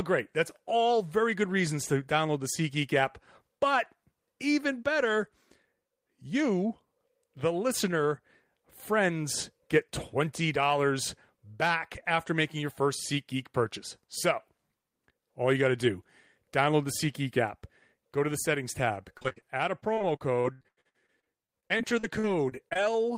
great. That's all very good reasons to download the SeatGeek app. But even better, you, the listener, friends, get $20 back after making your first SeatGeek purchase. So all you got to do, download the SeatGeek app, go to the settings tab, click add a promo code, enter the code LO